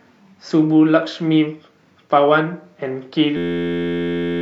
Subbulakshmi Pawan and